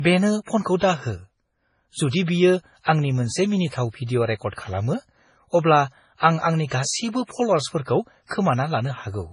बेनो फनखौ दाहो। जुदि बियो आंनि मोनसे मिनिथाव भिडिअ' रेकर्द खालामो, अब्ला आं आंनि गासिबो फल'वार्सफोरखौ खोमाना लानो हागौ।